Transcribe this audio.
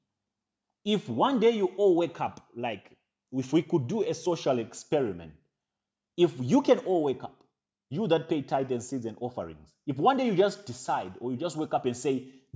If one day you all wake up, like if we could do a social experiment, if you can all wake up you that pay tithe and seeds and offerings, if one day you just decide or you just wake up and say,